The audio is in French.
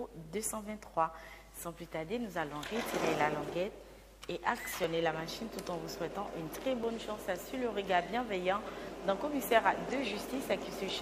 223. Sans plus tarder, nous allons retirer la languette et actionner la machine tout en vous souhaitant une très bonne chance. Sur le regard bienveillant d'un commissaire de justice qui se